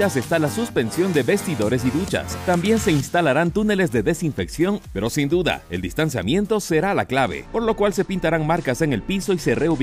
está la suspensión de vestidores y duchas. También se instalarán túneles de desinfección, pero sin duda, el distanciamiento será la clave, por lo cual se pintarán marcas en el piso y se